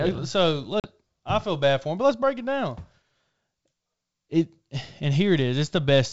really? Uh, so look, I feel bad for him, but let's break it down. It and here it is. It's the best